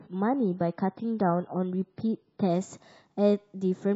money by cutting down on repeat tests at different